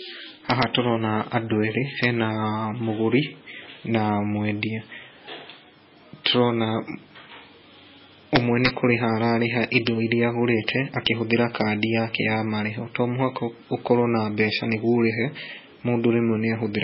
Haha tũrona andũ eeri .Hena mũgũri na mwendia, tũrona ũmwe nĩ kũrĩha ararĩha indo iria agũrĩte akĩhũthĩra kandi yake ya marĩhi. To mũhaka ũkorwo na mbeca nĩguo ũrĩhe mũndũ rĩmwe nĩahũthĩraga